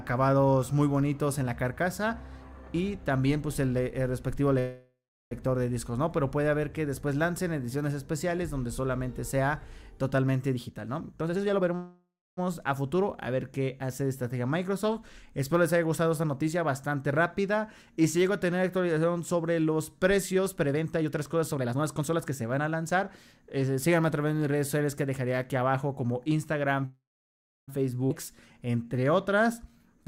acabados muy bonitos en la carcasa y también pues el, respectivo lector de discos, ¿no? Pero puede haber que después lancen ediciones especiales donde solamente sea totalmente digital, ¿no? Entonces eso ya lo veremos a futuro, a ver qué hace de estrategia Microsoft. Espero les haya gustado esta noticia bastante rápida y si llego a tener actualización sobre los precios, preventa y otras cosas sobre las nuevas consolas que se van a lanzar, eh, síganme a través de mis redes sociales que dejaré aquí abajo como Instagram, Facebook, X, entre otras.